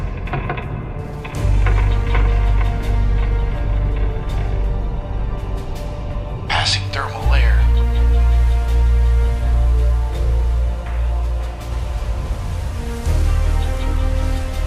using thermal layer.